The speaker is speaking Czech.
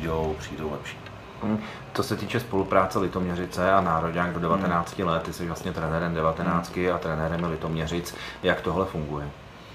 přijdou, přijdou lepší. Hmm. Co se týče spolupráce Litoměřice a Nároďák do 19 hmm. let, ty jsi vlastně trenérem 19 hmm. a trenérem Litoměřic, jak tohle funguje?